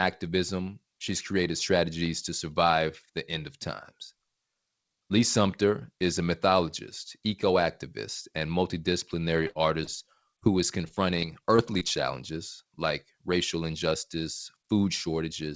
activism, she's created strategies to survive the end of times. Li Sumpter is a mythologist, eco activist, and multidisciplinary artist who is confronting earthly challenges like racial injustice, food shortages,